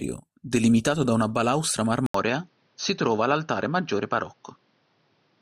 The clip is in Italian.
delimitato da una balaustra marmorea, si trova l'altare maggiore barocco.